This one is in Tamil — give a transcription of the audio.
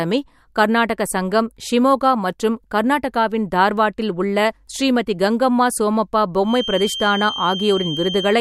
கர்நாடக சங்கம், ஷிமோகா மற்றும் கர்நாடகாவின் தார்வாட்டில் உள்ள ஸ்ரீமதி கங்கம்மா சோமப்பா பொம்மை பிரதிஷ்தானா ஆகியோரின் விருதுகளை